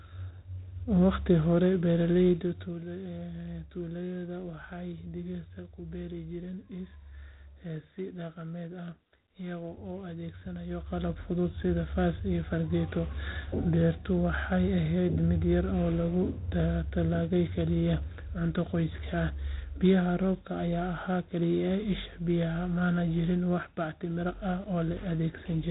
Waqtiyadii hore, beeralayda tuuladayada waxay digirta ku beeri jireen si dhaqameed ah, iyaga oo adeegsanaya qalab fudud sida faas iyo fargeeto, beertuna waxay ahayd mid yar oo loogu talagalay kaliya cunto qoyska ah. Biyaha roobka ayaa ahaa kaliya isha biyaha, mana jirin wax bacriminta ah oo la adeegsan